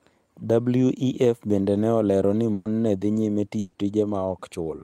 WEF bende ne olero ni mon ne dhi nyime tiyo tije ma ok chul.